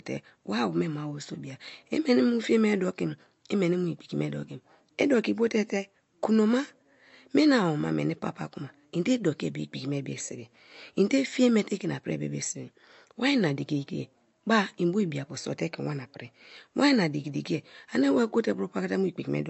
gote wa awoma wo so bia imini mu fire me dokim iniini mu igbiki me dokin idoki bote te kunoma mina woma meni pa-apa kuma err di i dokia be igbiki me bu sibi? Ende fie me te i ke ina prii me bu sibi wa ina diki diki ba en bo ibia pa so ba ani wa wa gote bro paka te mu igbiki me